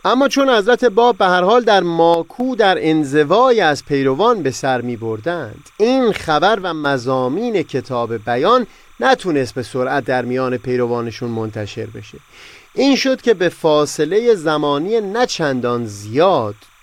اما چون حضرت باب به هر حال در ماکو در انزوای از پیروان به سر می بردند این خبر و مزامین کتاب بیان نتونست به سرعت در میان پیروانشون منتشر بشه این شد که به فاصله زمانی نچندان زیاد